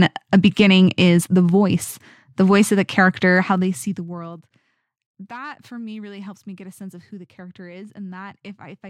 a beginning is the voice, the voice of the character, how they see the world. That for me really helps me get a sense of who the character is, and that if I if I